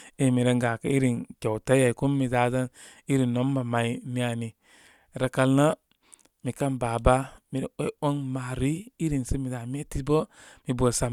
ire mi ren gakə irin kyauta, áy. Kuma mi zazan irim nomba may ni am. Rəkal nə mi kən ba baa, mire ‘way ‘wan maroroi iri sə mi dá meti bə mi bə